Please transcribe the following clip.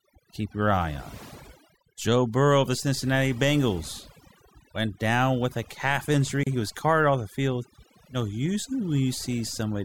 to keep your eye on. Joe Burrow of the Cincinnati Bengals went down with a calf injury. He was carted off the field no, usually when you see somebody